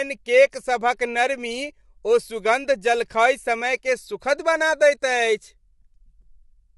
Cake सभक नरमी ओ सुगन्ध जलखै समयकेँ सुखद बना दैत अछि।